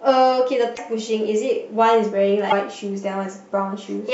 uh okay the pushing is it one is wearing like white shoes the other one is brown shoes